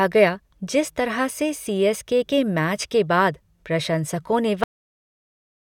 गया जिस तरह से सी.एस.के. के मैच के बाद प्रशंसकों ने